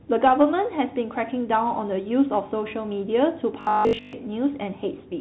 the government has been cracking down on the use of social media to publish fake news and hate